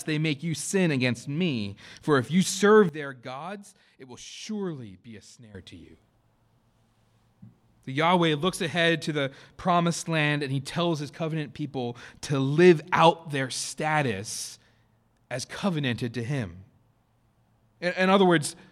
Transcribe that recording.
they make you sin against me. For if you serve their gods, it will surely be a snare to you. The Yahweh looks ahead to the promised land and he tells his covenant people to live out their status as covenanted to him. In other words,